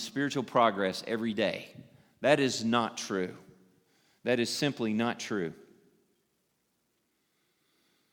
spiritual progress every day. That is not true. That is simply not true.